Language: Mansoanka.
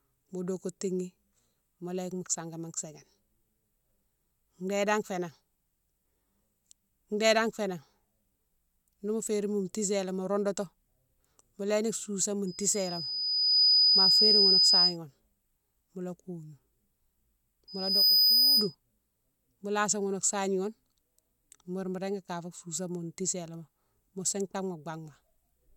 mo dokétini mola yike sanguima saghine. Dé dane fénan, dé dane fénan nimo férine mo tiséléma mo roundoutou mo léni sousé mo tiséléma ma férine ghoune sahigne ghoune mola kognou, mola doké toudou, mo lasi ghoune sahigne ghoune bourou mo régui kafou sousé mo tiséléma, mo sintane mo baghma